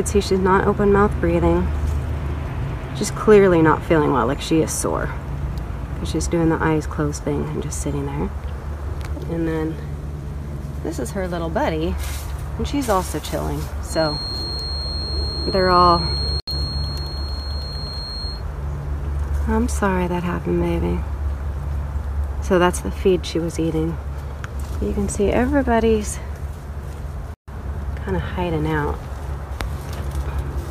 see she's not open mouth breathing. She's clearly not feeling well, like she is sore. Because she's doing the eyes closed thing and just sitting there. And then this is her little buddy, and she's also chilling. So they're all. I'm sorry that happened, baby. So that's the feed she was eating. You can see everybody's kind of hiding out.